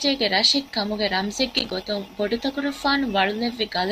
ރަށެއްކަމުގެ ރަމްޒެއްގެ ގޮތުން ބޮޑުތަކުރުފާނު ވަޅުލެއްވި ގަލެއް